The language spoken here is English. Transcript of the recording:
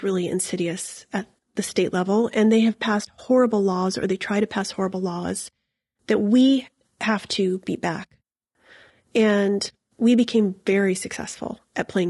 really insidious at the state level, and they have passed horrible laws, or they try to pass horrible laws that we have to beat back. And we became very successful at playing